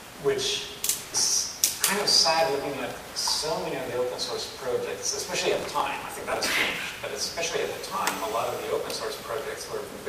which is kind of sad looking at so many of the open source projects, especially at the time, I think that has changed, but especially at the time, a lot of the open source projects were